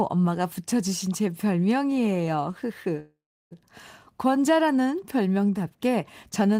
엄마가 붙여주신 제 별명이에요. 흐흐. 권자라는 별명답게 저는